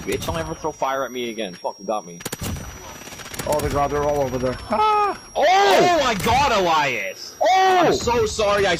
bitch. Don't ever throw fire at me again. Fuck, you got me. Oh my god, they're all over there. Ah! Oh! oh my god, Elias! Oh! I'm so sorry I